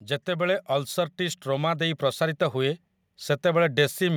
ଯେତେବେଳେ ଅଲ୍‌ସର୍‌ଟି ଷ୍ଟ୍ରୋମା ଦେଇ ପ୍ରସାରିତ ହୁଏ ସେତେବେଳେ